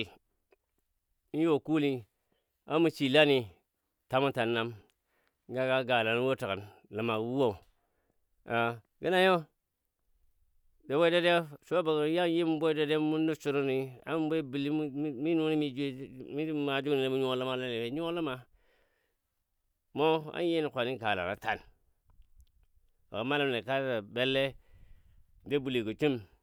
mu yo kuli a mushi lani tamunta nam ga ga galano wo təgən ləmgɔ wo gə nanyo bwe dadiya suwa bo gə ya yim bwedadiya mɔ nəsuruni an mɔ bwe bəli mi nuni mi jwiyo misə mɔma juni mɔ nyuwa ləma le nəni be nyuwa ləma mɔ an yi nə kwani galana tan be ka maləmle kata belle dou bule go sum